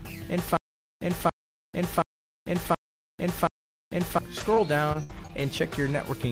and find scroll down, and check your networking